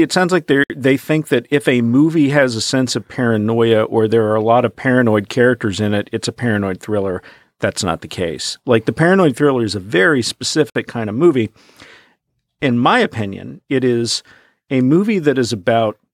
it sounds like they they think that if a movie has a sense of paranoia or there are a lot of paranoid characters in it, it's a paranoid thriller. That's not the case. Like the paranoid thriller is a very specific kind of movie. In my opinion, it is a movie that is about